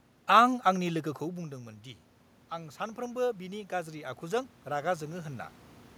आं आंनि लोगोखौ बुंदोंमोन दि आं सानफ्रोमबो बिनि गाज्रि आखुजों रागा जोङो होन्ना